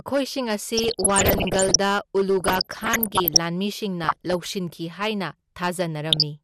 ꯃꯈꯣꯏꯁꯤꯡ ꯑꯁꯤ ꯋꯥꯔꯟꯒꯜꯗ ꯎꯂꯨꯒ ꯈꯥꯟꯒꯤ ꯂꯥꯟꯃꯤꯁꯤꯡꯅ ꯂꯧꯁꯤꯟꯈꯤ ꯍꯥꯏꯅ ꯊꯥꯖꯅꯔꯝꯃꯤ꯫